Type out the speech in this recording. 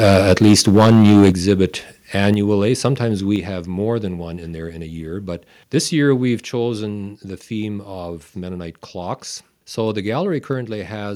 uh, at least one new exhibit annually. Sometimes we have more than one in there in a year, but this year we've chosen the theme of Mennonite clocks. So the gallery currently has